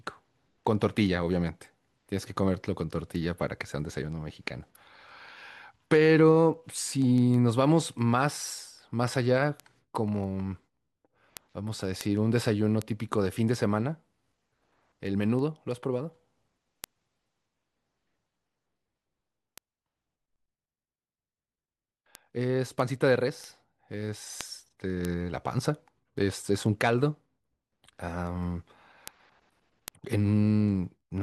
Con tortilla, obviamente. Tienes que comértelo con tortilla para que sea un desayuno mexicano. Pero si nos vamos más, más allá, como vamos a decir, un desayuno típico de fin de semana, el menudo, ¿lo has probado? Es pancita de res, es este, la panza, es, es un caldo, am, en un- no